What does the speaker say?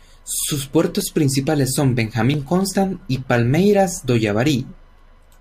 Sus puertos principales son Benjamin Constant y Palmeiras do Yavarí.